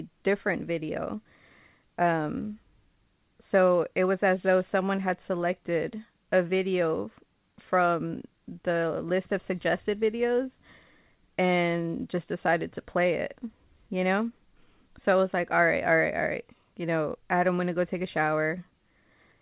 different video. Um, so it was as though someone had selected a video from the list of suggested videos and just decided to play it, you know? So I was like, all right, all right, all right. You know, Adam, I'm going to go take a shower